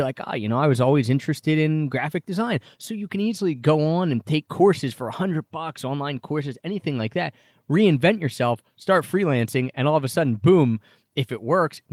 like, ah, oh, you know, I was always interested in graphic design. So you can easily go on and take courses for a 100 bucks, online courses, anything like that. Reinvent yourself, start freelancing, and all of a sudden, boom, if it works,